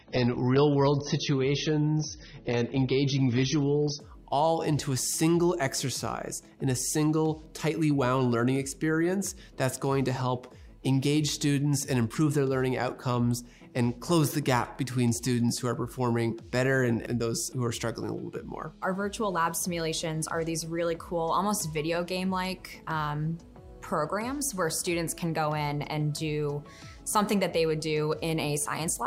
and real world situations and engaging visuals all into a single exercise in a single tightly wound learning experience that's going to help engage students and improve their learning outcomes and close the gap between students who are performing better and, and, those who are struggling a little bit more. Our virtual lab simulations are these really cool, almost video game like um, programs where students can go in and do something that they would do in a science